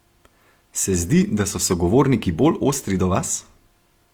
Se zdi, da so sogovorniki bolj ostri do vas?